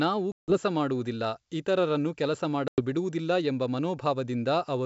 ನಾವು ಕೆಲಸ ಮಾಡುವುದಿಲ್ಲ, ಇತರರನ್ನು ಕೆಲಸ ಮಾಡಲು ಬಿಡುವುದಿಲ್ಲ ಎಂಬ ಮನೋಭಾವದಿಂದ